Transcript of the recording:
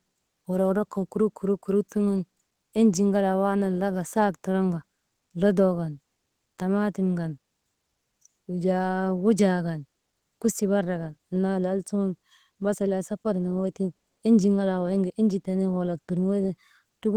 worworok kan kurut, kurut, suŋun enjii ŋalaa waanan laka ŋalaa saatoroŋka, lodoo kan, tamaatim kan wujaa, wujaa kan kusi barra kan, annaa lal suŋun basal yak safar nurŋootiŋ gu, enjii ŋalaa wayin ka enjii tenee, walak turŋoonu